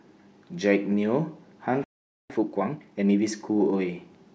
Jack Neo Han Fook Kwang and Mavis Khoo Oei